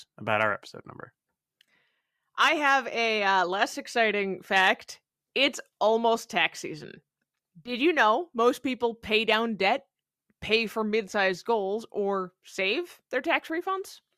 about our episode number. I have a uh, less exciting fact. It's almost tax season. Did you know most people pay down debt, pay for mid sized goals, or save their tax refunds?